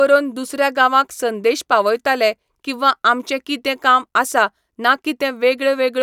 बरोवन दुसऱ्या गांवांक संदेश पावयताले किंवा आमचें कितें काम आसा ना कितें वेगळ्यो वेगळ्यो